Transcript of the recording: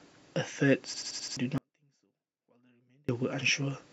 A third do not were unsure